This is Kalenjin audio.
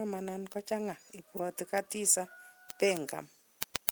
anan kochang'a, ibwati Khadiza Begum.